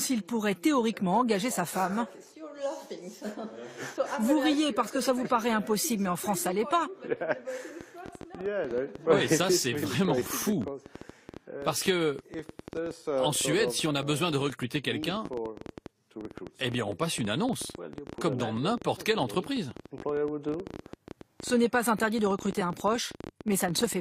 s'il pourrait théoriquement engager sa femme, vous riez parce que ça vous paraît impossible, mais en France, ça l'est pas. Oui, ça, c'est vraiment fou. Parce que en Suède, si on a besoin de recruter uh, quelqu'un, uh, eh bien on passe une annonce, comme dans n'importe quelle entreprise. Ce n'est pas interdit de recruter un proche, mais ça ne se fait